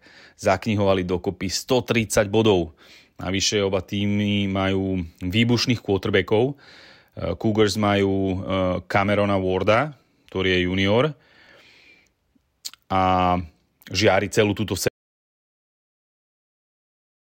zaknihovali dokopy 130 bodov. Navyše oba týmy majú výbušných quarterbackov. E, Cougars majú e, Camerona Warda, ktorý je junior a žiari celú túto touchdownov